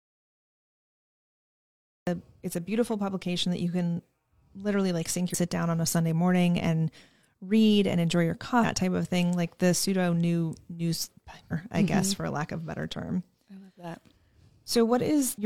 a it's a beautiful publication that you can literally like sink sit down on a Sunday morning and read and enjoy your coffee, that type of thing, like the pseudo new newspaper, I mm-hmm. guess for lack of a better term. I love that. So what is